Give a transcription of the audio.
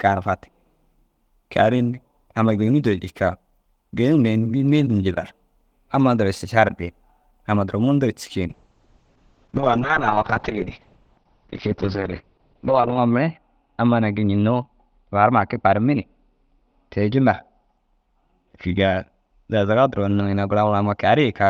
cikaa na fatig. Kaar înni? Amma gênuu duro jikaa. Gênuu mire înni? Bî nii num jillar amma duro šiša ru dii. Amma duro mundu ru cikii lugaa naana amma fatigi ni. Ti kee tigisoore luga numa mire amma naa gii ñênnoo tufarima haki farimmi ni. Te- i jilla figaa dazaga duro unnu ina gura unnu amma kaaru yikaa